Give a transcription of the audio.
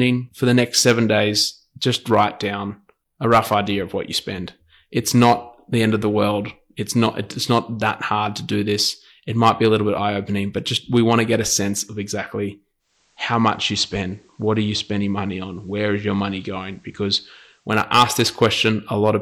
for the next seven days, just write down a rough idea of what you spend. It's not the end of the world it's not it's not that hard to do this. It might be a little bit eye opening, but just we want to get a sense of exactly how much you spend, what are you spending money on, where is your money going? Because when I ask this question, a lot of